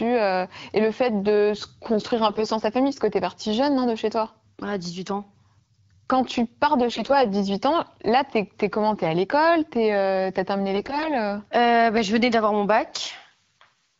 Euh, et le fait de se construire un peu sans sa famille, parce que t'es partie jeune, non, de chez toi Ouais, à 18 ans. Quand tu pars de chez toi à 18 ans, là, t'es es comment T'es à l'école euh, T'as as terminé l'école euh, bah, Je venais d'avoir mon bac.